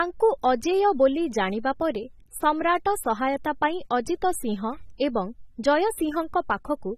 ତାଙ୍କୁ 'ଅଜେୟ' ବୋଲି ଜାଣିବା ପରେ ସମ୍ରାଟ ସହାୟତା ପାଇଁ ଅଜିତ ସିଂହ ଏବଂ ଜୟ ସିଂହଙ୍କ ପାଖକୁ